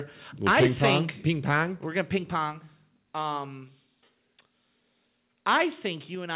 I ping think pong. ping pong. We're gonna ping pong. Um, I think you and